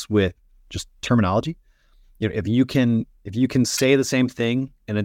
with just terminology. You know, if you can if you can say the same thing in a